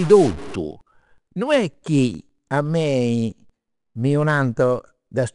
totu, non est chi a mei mi 'onant de